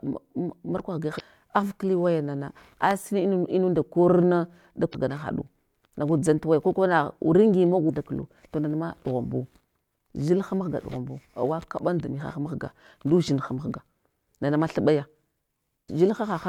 mar mar markwa ghge afkli wayanana, asini inun inunda korna, da mahgana haɗu, magu dzal tuwaya kokuwa na ringinyin magu daklu, to nanama ɗughambu, dzilha mahga ɗughanbu, awa kaɓa nda mihah mahga ndudzinha mahga, nanama thuɓaya, dzil ha hahana